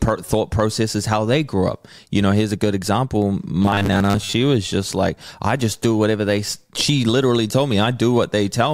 pro- thought process is how they grew up. You know, here's a good example. My nana, she was just like, I just do whatever they, she literally told me, I do what they tell